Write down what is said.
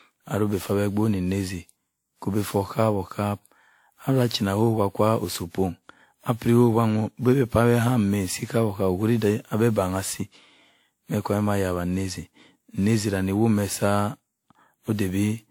ama yene obi fu asi asum ama yene obi fu beh mma bona erese ka obi-fu osaph-osaph. abara achina se okwuwa kwa osopong apiri se okwuwa nwo beh boh akam erese okwiri beh beh bang asi ke kwa beh ma maya erese. erese bana ewo me swap ode-bi